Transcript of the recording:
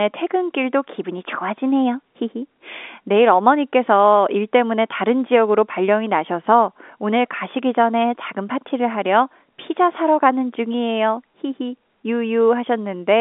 퇴근길도 기분이 좋아지네요. 히히. 내일 어머니께서 일 때문에 다른 지역으로 발령이 나셔서 오늘 가시기 전에 작은 파티를 하려 피자 사러 가는 중이에요. 히히. 유유 하셨는데,